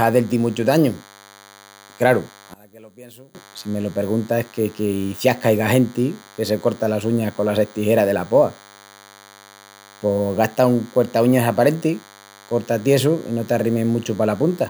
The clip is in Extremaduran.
hazel-ti muchu dañu. Craru, ara que lo piensu, si me lo perguntas es que quiciás qu'aiga genti que se corta las uñas colas estijeras dela poa. Pos gasta un cuertauñas aparenti, corta tiesu i no t'arrimis muchu pala punta.